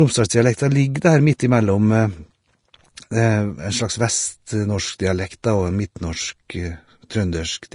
Romsdals-dialekta ligger der midt i mellom v en slags vestnorsk dialekt, da, og en midtnorsk, trøndersk,